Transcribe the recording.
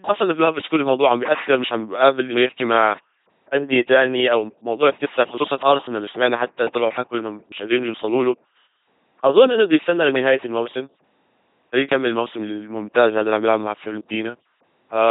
اصلا فلافيتش كل الموضوع عم بياخر مش عم بقابل انه يحكي مع انديه تاني او موضوع كتير صعب خصوصا ارسنال سمعنا حتى طلعوا حكوا انهم مش قادرين يوصلوا له اظن انه بده يستنى لنهايه الموسم خليه يكمل الموسم الممتاز هذا اللي عم بيلعب مع فيورنتينا